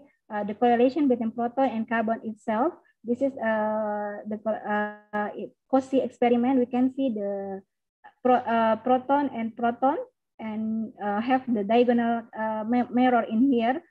uh, the correlation between proton and carbon itself. This is uh, the COSY experiment. We can see the pro, proton and proton and have the diagonal mirror in here